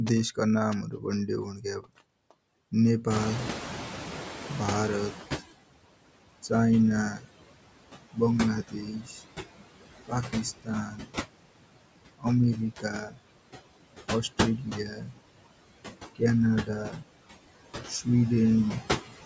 ब्राण्डहरु Toyota, Ford, Honda, Nissan, Jeep, Hyundai, Kia, र्याम्रक, सुभारू,